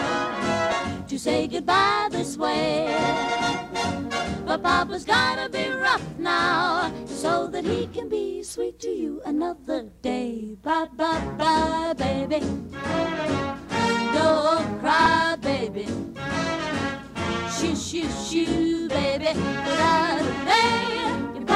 to say goodbye this way. But Papa's gotta be rough now so that he can be sweet to you another day. Bye bye bye, baby. Don't cry, baby. Shoo shoo shoo, baby. Da da da. Your